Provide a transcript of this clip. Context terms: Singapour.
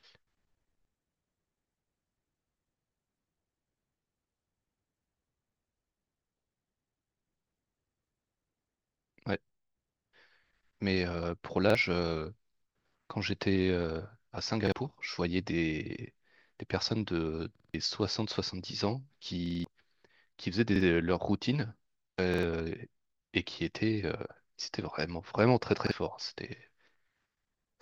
Ouais. Mais euh, pour l'âge, euh, quand j'étais euh, à Singapour, je voyais des des personnes de dans les soixante soixante-dix ans qui qui faisaient des, euh, leur routine euh, et qui étaient, euh, c'était vraiment, vraiment très très fort. C'était,